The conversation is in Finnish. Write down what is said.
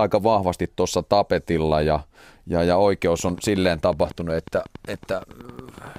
aika vahvasti tuossa tapetilla ja, ja, ja, oikeus on silleen tapahtunut, että, että